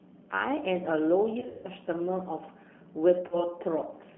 I Am A Loyal customer of Vapodrops